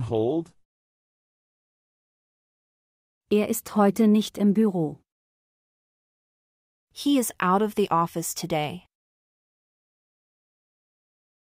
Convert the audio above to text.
hold? Er ist heute nicht im Büro. He is out of the office today.